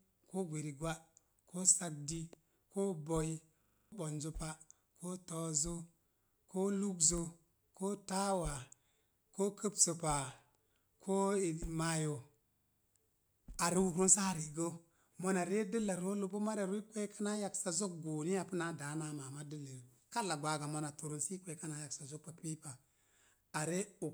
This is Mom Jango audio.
koo gwerigwa, koo sagdi, koo boi, ɓonzo pa', koo to̱o̱zo, koo lugzo, koo taawa, koo kəpsə pa'a, koo eli mayo, a ruuk run saa ri'sə. Mona ree dəlla roolə boo mariya rooi i kweeka naa yaksa zok goo ni apu naa daa naa maama dəllirək. Kala gwaaga mona torən si kweeka naa yaksa zok pak pii pa. A ree